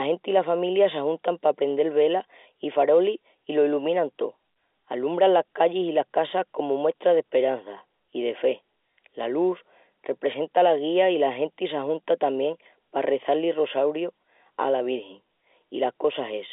genti i la familia s'ajuntan pa prendel velas i farolis i lo luminan tó. Alumbran las callis i las casas comu muestra d'esperança i de fe. La lus representa la guía i la genti s'ajunta tamién pa rezá-li rosarius ala vigin i las cosas essas.